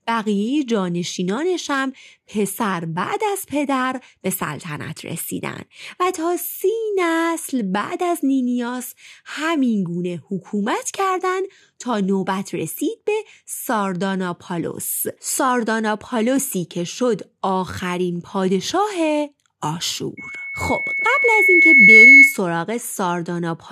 بقیه جانشینانش هم پسر بعد از پدر به سلطنت رسیدن و تا سی نسل بعد از نینیاس همین گونه حکومت کردن تا نوبت رسید به ساردانا پالوسی که شد آخرین پادشاه آشور خب قبل از اینکه بریم سراغ ساردانا